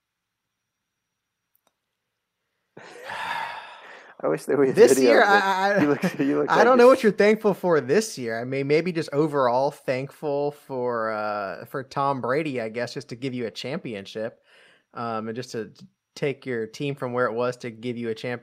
I wish there was this year. I, I, you look, you look I like don't know what you're thankful for this year. I mean, maybe just overall thankful for uh, for Tom Brady, I guess, just to give you a championship, um, and just to take your team from where it was to give you a